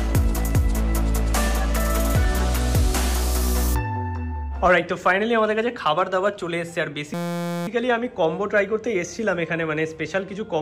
alright তো finally আমাদের কাছে খাবার দাবার চলে এসছে আর বেসিক্যালি আমি কম্বো ট্রাই করতে এসেছিলাম এখানে মানে স্পেশাল কিছু